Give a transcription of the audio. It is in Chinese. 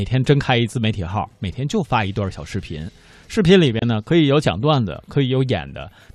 天真开一自媒体号，每天就发一段小视频，视频里边呢可以有讲段子，可以有演的，